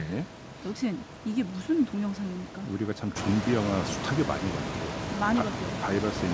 네. 여튼 이게 무슨 동영상입니까? 우리가 참 좀비 영화 숱하게 많이 봤죠. 많이 바, 봤죠. 바이러스에 이제